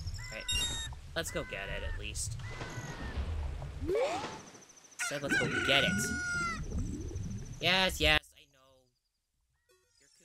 Alright. Let's go get it, at least said let's go get it. Yes, yes, I know. Your